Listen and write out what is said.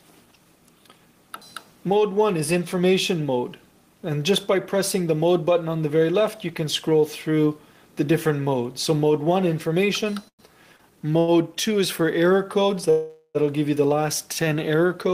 Mode 1 is information mode. And just by pressing the mode button on the very left, you can scroll through the different modes. So mode 1, information. Mode 2 is for error codes. That'll give you the last 10 error